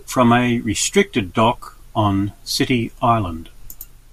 from a restricted dock on City Island.